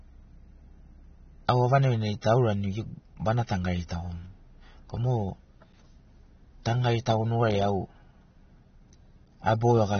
au vanagi vanagi aurani bana tanu gari tago mogo korana mo tanu gari tago nugariai au mo a boioga